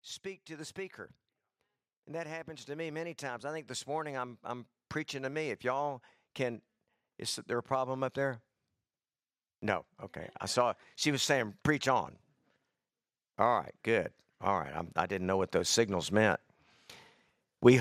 speak to the speaker. And that happens to me many times. I think this morning I'm, I'm preaching to me. If y'all can, is there a problem up there? No. Okay. I saw she was saying preach on. All right. Good. All right. I'm, I did not know what those signals meant. We